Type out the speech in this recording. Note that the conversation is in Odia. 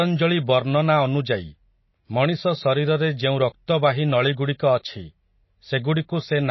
ପାତଞ୍ଜଳି ବର୍ଣ୍ଣନା ଅନୁଯାୟୀ, ମଣିଷ ଶରୀରରେ ଯେଉଁ ରକ୍ତବାହୀ ନଳିଗୁଡ଼ିକ ଅଛି, ସେଗୁଡ଼ିକୁ ସେ